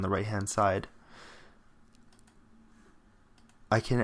the right hand side, I can